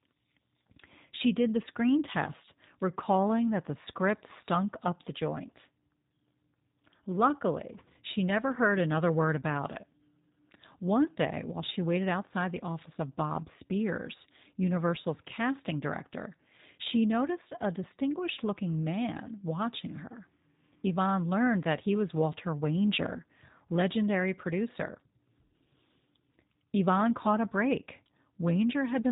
She did the screen test, recalling that the script stunk up the joint. Luckily, she never heard another word about it. One day, while she waited outside the office of Bob Spears, Universal's casting director, she noticed a distinguished looking man watching her. Yvonne learned that he was Walter Wanger, legendary producer. Yvonne caught a break. Wanger had been